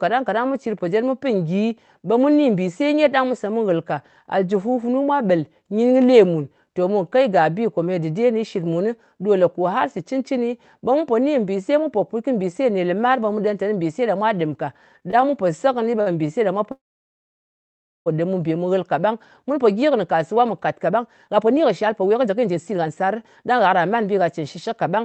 ka. Ɗang kaɗang mu cir pojet mu pɨ ngyi, ɓe ni mbìse nyet, ɗang mu se mu ghɨl ka. Aljifu funu mwa ɓèl. Nyin kɨ le mùn. To mù kei ga bi ne dɨɗe kɨni shi mun, ɗò lè kò har shɨ cɨncɨni ɓe mu pò ni kɨ mbìse, mu pò put kɨ mbise nɗin lɨmar, ɓe mu ɗen teni mbìse ɗa mwa ɗɨm ka. Ɗang mu pò se kɨni, ɓe mwa pò dɨm. Mu bè mu ghɨl kaɓang. Mun po gyi kɨnɨ nkasuwa mu kàt kaɓang. Gha po ni kɨ shal po we kɨ jɨ kyi njì sit gha nsar, ɗang gha karan man kɨ bi gha cɨn shɨshɨk kaɓang,